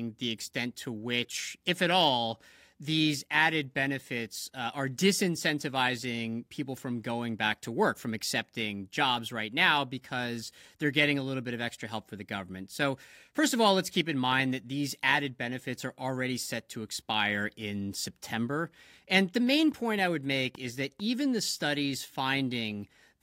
the extent to which, if at all, these added benefits uh, are disincentivizing people from going back to work, from accepting jobs right now because they're getting a little bit of extra help for the government. So, first of all, let's keep in mind that these added benefits are already set to expire in September. And the main point I would make is that even the studies finding